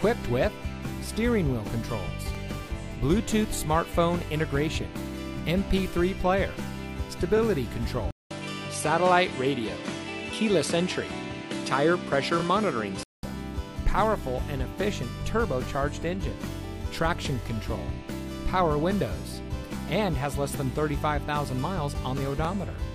equipped with steering wheel controls, Bluetooth smartphone integration, MP3 player, stability control, satellite radio, keyless entry, tire pressure monitoring system, powerful and efficient turbocharged engine traction control, power windows, and has less than 35,000 miles on the odometer.